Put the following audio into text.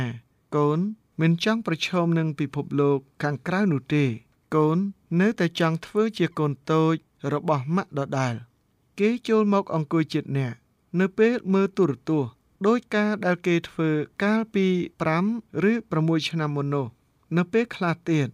កូនមិនចង់ប្រឈមនឹងពិភពលោកខាងក្រៅនោះទេកូន នៅតែចង់ធ្វើជាកូនតូច របស់ម៉ាក់ដដាលគេចូលមកអង្គុយជិតអ្នក នៅពេលមើលទូរទស្សន៍ដោយការដែលគេធ្វើកាលពី5ឬ6ឆ្នាំមុននោះនៅពេលខ្លះទៀត